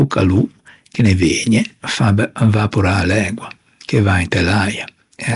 O calô che ne vëgne, fa evaporâ l'ægua che va inte l'äia e